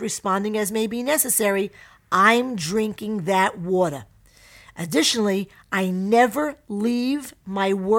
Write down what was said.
responding as may be necessary, I'm drinking that water. Additionally, I never leave my work